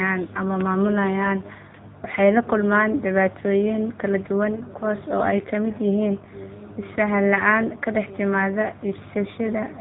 ama maamulayaan waxay la kulmaan dhibaatooyin kala duwan kuwaas oo ay ka mid yihiin isfahan la'aan ka dhex timaada iibsadaha